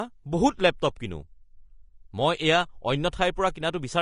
বহুত লেপটপ কিনোঁ। মই এয়া অন্য ঠাইৰ পৰা কিনাটো